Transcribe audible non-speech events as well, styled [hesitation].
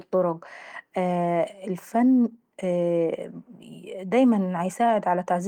طرق. [hesitation] الفن اييه دايما بيساعد على تعزيز